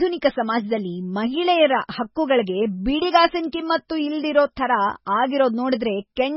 ಆಧುನಿಕ ಸಮಾಜ್ದಲ್ಲಿ ಮಹಿಳೆಯ್ರ ಹಕ್ಕುಗಳ್ಗೆ ಬಿಡಿಗಾಸಿನ್‌ ಕಿಮ್ಮತ್ತೂ ಇಲ್ದಿರೋ ಥರ ಆಗಿರೋದ್‌ ನೋಡುದ್ರೆ